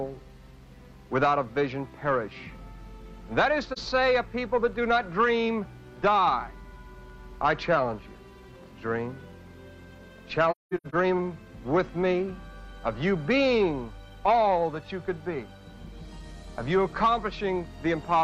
without a vision perish. And that is to say, a people that do not dream die. I challenge you to dream. Challenge you to dream with me of you being all that you could be, of you accomplishing the impossible